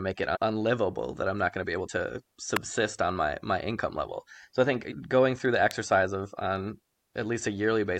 make it unlivable that I'm not going to be able to subsist on my my income level? So I think uh, going through the exercise of on at least a yearly basis